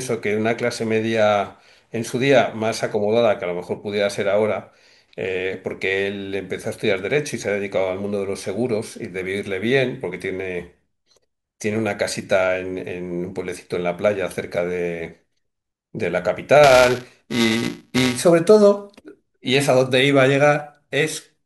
pienso que una clase media en su día más acomodada que a lo mejor pudiera ser ahora, eh, porque él empezó a estudiar derecho y se ha dedicado al mundo de los seguros y debió irle bien porque tiene tiene una casita en, en un pueblecito en la playa cerca de, de la capital y, y sobre todo, y es a donde iba a llegar, es